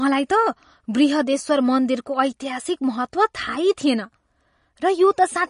मलाई त बृहदेश्वर मन्दिरको ऐतिहासिक महत्त्व थाहै थिएन र यो त